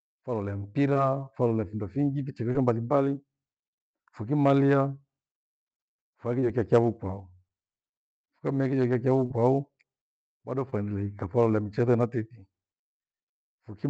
talolea mpira, talolea findofingi, vichekesho mbalimbali tukimalia iya fya kijo cha chavukwau, tukamimaliaa iya kijo chavukwau bado faneleikaa kafoune mchele na tentii